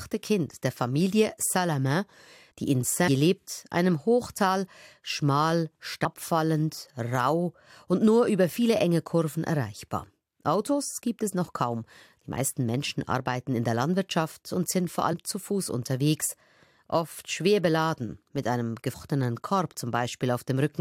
Kind der Familie Salamin, die in Saint-Luc lebt, einem Hochtal, schmal, steil abfallend, rau und nur über viele enge Kurven erreichbar. Autos gibt es noch kaum. Die meisten Menschen arbeiten in der Landwirtschaft und sind vor allem zu Fuß unterwegs, oft schwer beladen, mit einem geflochtenen Korb zum Beispiel auf dem Rücken,